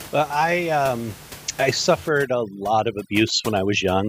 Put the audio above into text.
I um, I suffered a lot of abuse when I was young.